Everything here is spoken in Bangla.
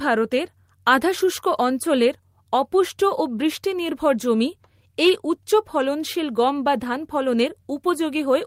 ভারতের আধা শুষ্ক অঞ্চলের অপুষ্ট ও বৃষ্টিনির্ভর জমি এই উচ্চ ফলনশীল গম বা ধান ফলনের উপযোগী হয়ে